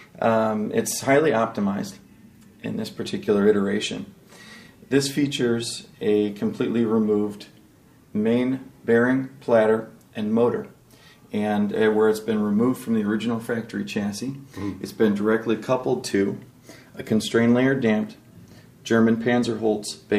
Um, it's highly optimized in this particular iteration. This features a completely removed main bearing, platter, and motor. And uh, where it's been removed from the original factory chassis, mm. it's been directly coupled to a constrained layer damped German panzerholz